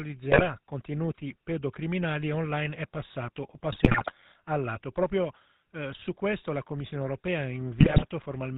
contenuti pedocriminali online è passato o passerà al lato. Proprio eh, su questo la Commissione europea ha inviato formalmente